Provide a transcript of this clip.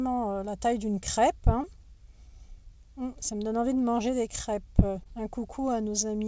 vraiment euh, la taille d'une crêpe. Hein. Hum, ça me donne envie de manger des crêpes. Un coucou à nos amis